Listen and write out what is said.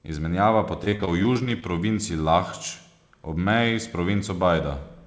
Izmenjava poteka v južni provinci Lahdž, ob meji s provinco Bajda.